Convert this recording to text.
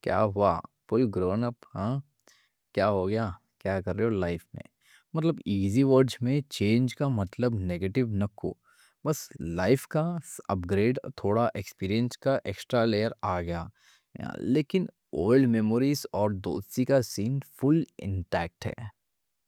کیا ہوا، کیا ہو گیا پورا گرون اپ ہاں کیا کر رہے ہو لائف میں مطلب ایزی ورڈز میں، چینج کا مطلب نیگیٹو نکو بس لائف کا اپگریڈ، تھوڑا ایکسپیرینس کا ایکسٹرا لیئر آ گیا لیکن اولڈ میموریز اور دوستی کا سین فُل انٹیکٹ ہے